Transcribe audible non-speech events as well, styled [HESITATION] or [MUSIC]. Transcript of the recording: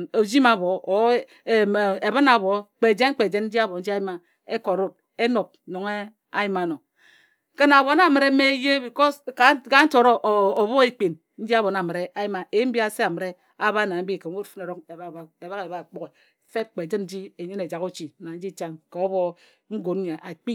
[HESITATION] ojimi abho or [UNINTELLIGIBLE] ebhǝn abho kpe jen kpe jen nji abho nji a yima e kot wut e nob nong a yim a ano. Kǝn abhon amǝre mma eye bicos [UNINTELLIGIBLE] ka nchot o obho ekpin nji abhon amǝre a yima eyim mbi ase amǝre a bha na mbi kǝn wut fǝne erong e bhak e bha kpughe fep kpe jǝt nji e nyǝne e jak ochi na nji chang ka obho ngun nyi a kpighi